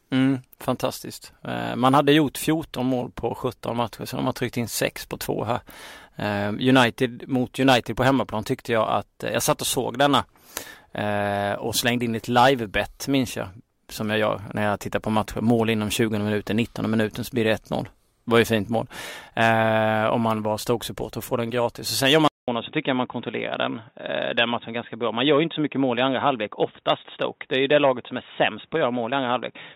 Mm, fantastiskt. Eh, man hade gjort 14 mål på 17 matcher, sen har man tryckt in 6 på 2 här. Eh, United mot United på hemmaplan tyckte jag att, eh, jag satt och såg denna eh, och slängde in ett livebett minns jag. Som jag gör när jag tittar på matcher. Mål inom 20 minuter, 19 minuter så blir det 1-0 var ju fint mål. Eh, om man var Stoke-supporter och får den gratis. Och sen gör man 2-0 så tycker jag man kontrollerar den, eh, den matchen ganska bra. Man gör ju inte så mycket mål i andra halvlek, oftast Stoke. Det är ju det laget som är sämst på att göra mål i andra halvlek.